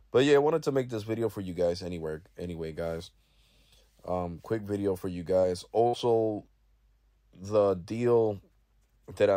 But yeah, I wanted to make this video for you guys anywhere anyway, guys. Um, quick video for you guys. Also, the deal that I